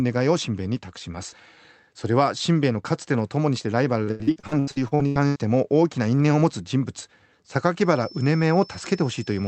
願いを新兵衛に託しますそれは新兵衛のかつての友にしてライバルであり反追放に関しても大きな因縁を持つ人物榊原うねめを助けてほしいというものでした